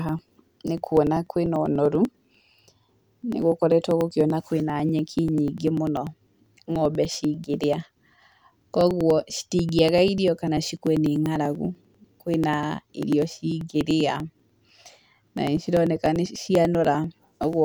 nĩ kuona kwĩna ũnoru. Nĩ gũkoretwo gũkĩona kwĩna nyeki nyingĩ mũno ng'ombe cingĩrĩa. Koguo cingĩaga irio kana cikue nĩ ng'aragu kwĩna irio cingĩrĩa. Na nĩcironeka nĩ cianora, koguo